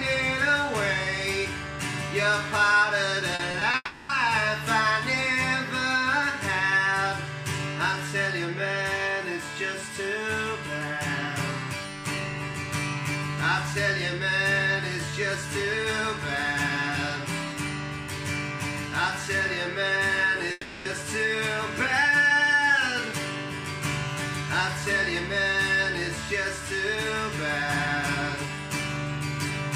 bad. I tell you, man, just too bad. I tell you, man, it's just too bad.